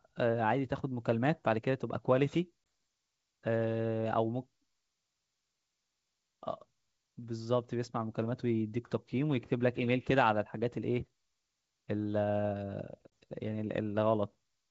آه، عادي تاخد مكالمات بعد كده تبقى كواليتي او ممكن بالظبط بيسمع المكالمات ويديك تقييم ويكتب لك ايميل كده على الحاجات الايه ال- آه، يعني ال- الغلط